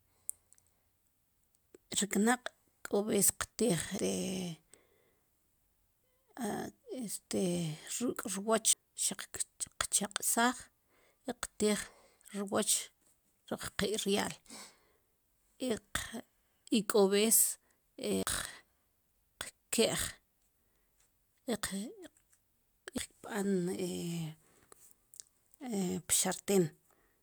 ri knaq' koves qtij este este ruk' rwoch xaq qcheq'saj qtij rwoch q'i ryal i koves qkej qb'an pxerten